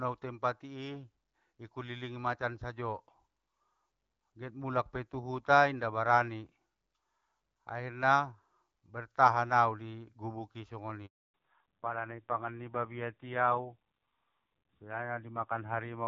nau tempati i, i kulilingi macan sajo, get mulak pe tu huta inda barani, akhirna bartahan au digubuki songoni, pala nai pangan ni babiat i au, istilahna dimakan harimu